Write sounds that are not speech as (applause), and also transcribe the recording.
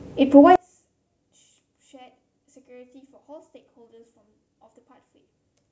it provides (unintelligible) shared security for (unintelligible) stakeholders from of the pathway